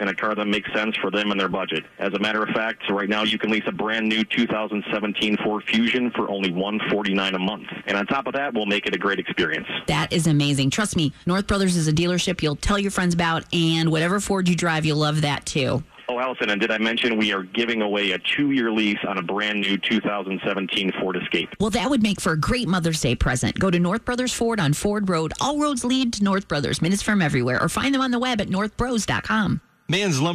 and a car that makes sense for them and their budget. As a matter of fact, right now you can lease a brand new 2017 Ford Fusion for only 149 a month. And on top of that, we'll make it a great experience. That is amazing. Trust me, North Brothers is a dealership you'll tell your friends about and whatever Ford you drive, you'll love that too. Oh, Allyson, and did I mention we are giving away a two-year lease on a brand new 2017 Ford Escape? Well, that would make for a great Mother's Day present. Go to North Brothers Ford on Ford Road. All roads lead to North Brothers. Minutes from everywhere, or find them on the web at northbros.com. Man's Lumber